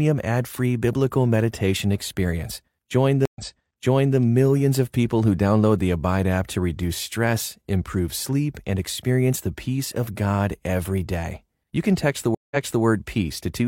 ad free biblical meditation experience. Join the millions of people who download the Abide app to reduce stress, improve sleep, and experience the peace of God every day. You can text the word peace to